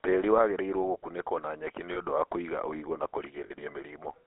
Tĩĩri wagĩrĩirwo gũkunĩkwo na nyeki nĩ ũndũ wa kũiga ũigũ na kũrigĩrĩria mĩrimũ.